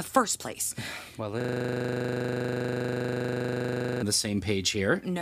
first place. Well, it the same page here. No,